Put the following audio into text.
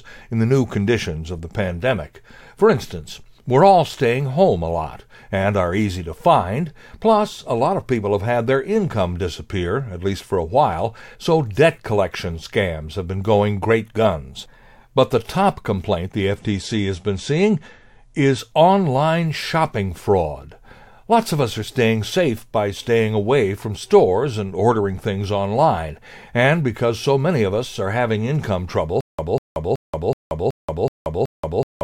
in the new conditions of the pandemic. For instance, we're all staying home a lot and are easy to find. Plus, a lot of people have had their income disappear, at least for a while, so debt collection scams have been going great guns. But the top complaint the FTC has been seeing is online shopping fraud. Lots of us are staying safe by staying away from stores and ordering things online. And because so many of us are having income trouble,